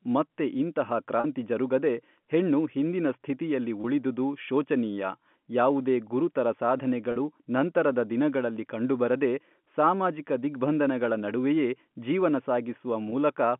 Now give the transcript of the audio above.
ಮತ್ತೆ ಇಂತಹ ಕ್ರಾಂತಿ ಜರುಗದೆ ಹೆಣ್ಣು ಹಿಂದಿನ ಸ್ಥಿತಿಯಲ್ಲಿ ಉಳಿದುದು ಶೋಚನೀಯ ಯಾವುದೇ ಗುರುತರ ಸಾಧನೆಗಳು ನಂತರದ ದಿನಗಳಲ್ಲಿ ಕಂಡುಬರದೆ ಸಾಮಾಜಿಕ ದಿಗ್ಬಂಧನಗಳ ನಡುವೆಯೆ ಜೀವನ ಸಾಗಿಸುವ ಮೂಲಕ